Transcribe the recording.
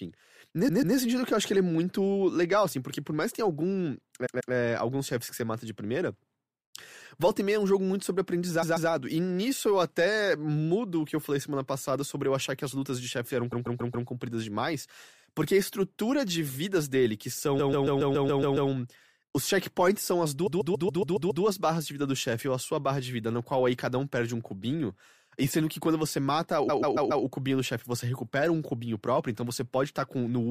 fim. Nesse sentido que eu acho que ele é muito legal, assim, porque por mais que tenha algum, é, alguns chefes que você mata de primeira, Volta e meia é um jogo muito sobre aprendizado, e nisso eu até mudo o que eu falei semana passada sobre eu achar que as lutas de chefe eram compridas demais, porque a estrutura de vidas dele, que são os checkpoints são as duas barras de vida do chefe ou a sua barra de vida, no qual aí cada um perde um cubinho. E sendo que quando você mata o cubinho do chefe, você recupera um cubinho próprio, então você pode estar tá no